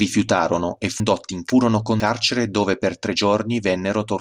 rifiutarono e furono condotti in carcere dove per tre giorni vennero